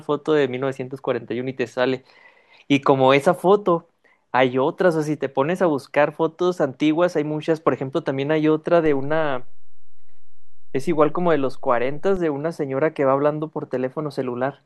foto de 1941 y uno y te sale. Y como esa foto, hay otras. O si te pones a buscar fotos antiguas, hay muchas. Por ejemplo, también hay otra de una, es igual como de los 40 de una señora que va hablando por teléfono celular.